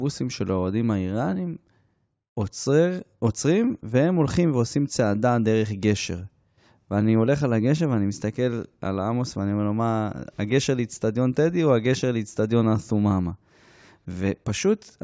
של האוהדים האיראנים עוצר, עוצרים, והם הולכים ועושים צעדה דרך גשר. ואני הולך על הגשר ואני מסתכל על עמוס ואני אומר לו, מה, הגשר לאיצטדיון טדי או הגשר לאיצטדיון אסוממה? ופשוט